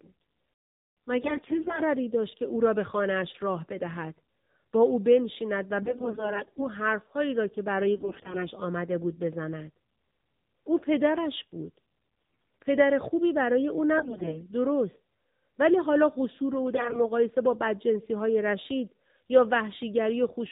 بود. مگر چه ضرری داشت که او را به خانهاش راه بدهد؟ با او بنشیند و بگذارد او حرفهایی را که برای گفتنش آمده بود بزند. او پدرش بود. پدر خوبی برای او نبوده. درست. ولی حالا قصور او در مقایسه با بدجنسی های رشید یا وحشیگری و